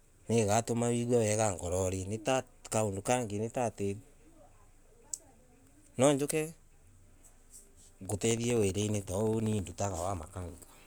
niwe uratuma wiigue wega ngorori. Ni ta. kaundu kenfi ni ati. nwanjuke ngukethie wiraini ta uyu ndutaga wa makanica.